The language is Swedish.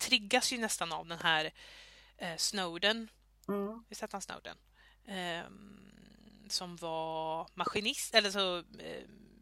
triggas ju nästan av den här eh, Snowden. Mm. Visst hette han Snowden? Eh, som var maskinist, eller så eh,